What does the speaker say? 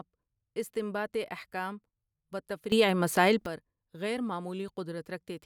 استنباط احکام و تفریع مسائل پر غیر معمولی قدرت رکھتے